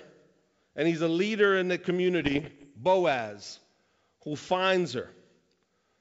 and he's a leader in the community, Boaz, who finds her